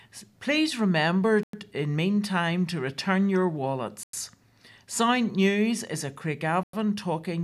Please remember, in meantime, to return your wallets. Sound News is a Craigavon Talking